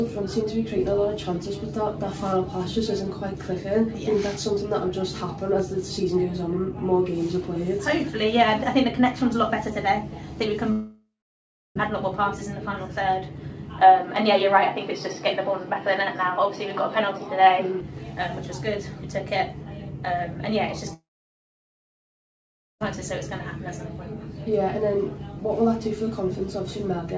in front seem to be creating a lot of chances, but that, that final pass just isn't quite clicking. Yeah. And that's something that'll just happen as the season goes on. More games are played. Hopefully, yeah. I think the connection was a lot better today. I think we combined had a lot more passes in the final third. Um, and yeah, you're right. I think it's just getting the ball in the back of the net now. Obviously, we've got a penalty today, mm. Um, which was good. We took it. Um, and yeah, it's just chances, so it's going to happen at some point. Yeah, and then what will that do for the confidence? Obviously, Mel getting